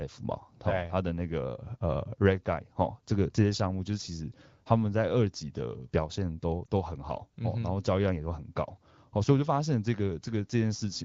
嘛，对，它的那个呃 Red Guy 哦，这个这些项目就是其实。他们在二级的表现都都很好哦，然后交易量也都很高哦，所以我就发现这个这个这件事情